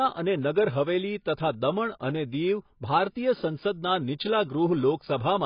અને નગર હવેલી તથા દમણ અને દીવ ભારતીય સંસદના નીચલા ગૃહ લોકસભામાં